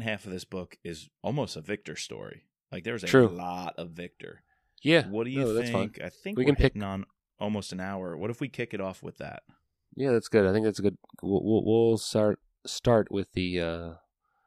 half of this book is almost a Victor story. Like there's a True. lot of Victor. Yeah. What do you no, think? I think we can pick on almost an hour. What if we kick it off with that? Yeah, that's good. I think that's good. We'll, we'll, start start with the uh,